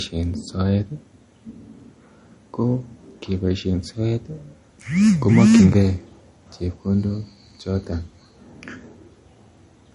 soet ko makyin ge chepkondok choton